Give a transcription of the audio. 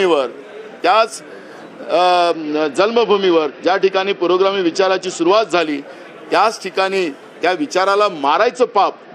त्याच जन्मभूमीवर ज्या ठिकाणी पुरोग्रामी विचाराची सुरुवात झाली त्याच ठिकाणी त्या विचाराला मारायचं पाप